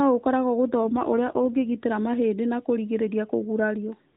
ĩkoragũo gũthoma ũrĩa ũngĩgitĩra mahĩndĩ na kũrigĩrĩria kũgurario.